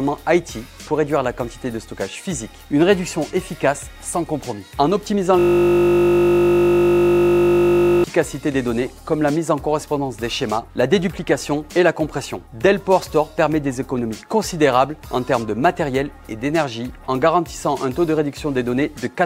IT faut réduire la quantité de stockage physique. Une réduction efficace sans compromis. En optimisant d'efficacité des données comme la mise en correspondance des schémas, la déduplication et la compression. Dell Power Store permet des économies considérables en termes de matériel et d'énergie en garantissant un taux de réduction des données de 4